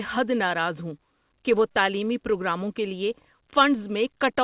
حد ناراض ہوں کہ وہ تعلیمی پروگراموں کے لیے فنڈز میں کٹوتی